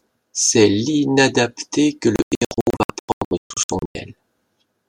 C’est l’inadapté que le héros va prendre sous son aile.